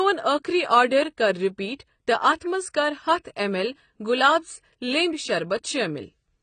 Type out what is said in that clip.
میٛون ٲخری آرڈر کر رِپیٖٹ تہٕ اتھ منٛز کر ہَتھ ایم اٮ۪ل گلابس لیٚنٛبۍ شربت شٲمِل۔